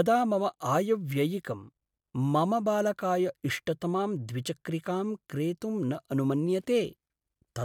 यदा मम आयव्ययिकं, मम बालकाय इष्टतमां द्विचक्रिकां क्रेतुं न अनुमन्यते